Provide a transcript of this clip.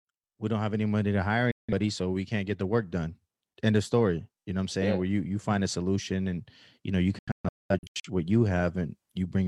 we don't have any money to hire anybody so we can't get the work done end of story you know what i'm saying yeah. where you you find a solution and you know you kind of leverage what you have and you bring